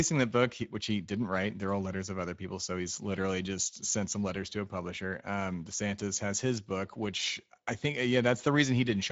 the book, which he didn't write. They're all letters of other people, so he's literally just sent some letters to a publisher. Um, DeSantis has his book, which I think, uh, yeah, that's the reason he didn't show